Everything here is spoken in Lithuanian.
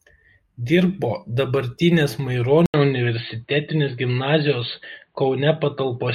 Dirbo dabartinės Maironio universitetinės gimnazijos Kaune patalpose.